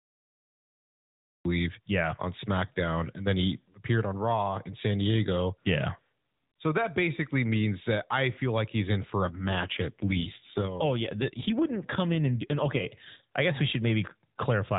believe, yeah, on SmackDown, and then he appeared on Raw in San Diego, yeah. So that basically means that I feel like he's in for a match at least. So, oh yeah, the, he wouldn't come in and, do, and okay, I guess we should maybe clarify.